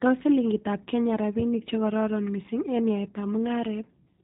Tos' silingitap kenya rabinik chegororon misiing' eng' yaetap mung'aret